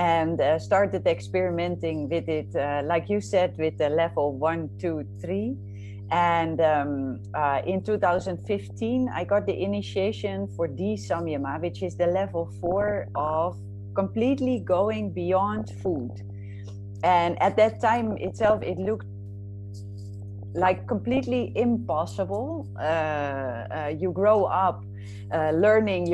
and uh, started experimenting with it, uh, like you said, with the level one, two, three. And um, uh, in 2015, I got the initiation for D Samyama, which is the level four of completely going beyond food. And at that time itself, it looked like completely impossible. Uh, uh, you grow up uh, learning